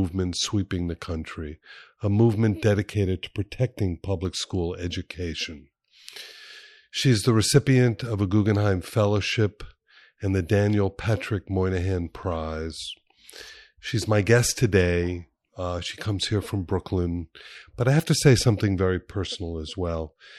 movement sweeping the country, a movement dedicated to protecting public school education. She is the recipient of a Guggenheim Fellowship and the Daniel Patrick Moynihan Prize. She's my guest today. Uh, she comes here from Brooklyn. But I have to say something very personal as well,